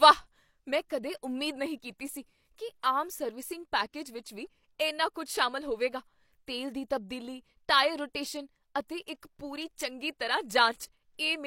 ਵਾਹ, ਮੈਂ ਕਦੇ ਉਮੀਦ ਨਹੀਂ ਕੀਤੀ ਸੀ ਕੀ ਆਮ ਸਰਵਿਸਿੰਗ ਪੈਕੇਜ ਵਿੱਚ ਵੀ ਇੰਨਾ ਕੁੱਝ ਸ਼ਾਮਲ ਹੋਵੇਗਾ ਤੇਲ ਦੀ ਤਬਦੀਲੀ, ਟਾਇਰ ਰੋਟੇਸ਼ਨ ਅਤੇ ਇੱਕ ਪੂਰੀ ਚੰਗੀ ਤਰ੍ਹਾਂ ਜਾਂਚ ਇਹ